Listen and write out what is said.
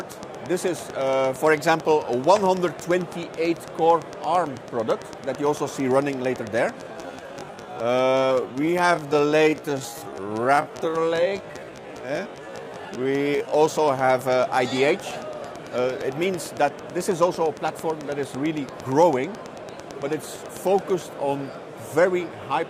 This is, uh, for example, a 128 core ARM product that you also see running later there. Uh, we have the latest Raptor Lake. Eh? We also have uh, IDH. Uh, it means that this is also a platform that is really growing, but it's focused on very high